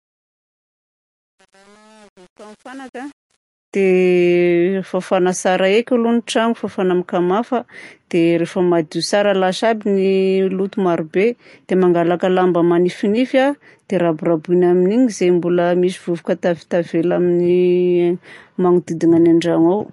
Ny fomba fangalana vovoka amin'ny fanaka dia fafana tsara heko aloha ny tragno fafana tsara amin'ny kamafa. Dia rehefa madio tsara lasa aby ny loto marobe dia mangalaka lamba manifinify a dia raboraboina amin'iny izay mbola misy vovoka tavitavela amin'ny manodidina ny an-drano ao.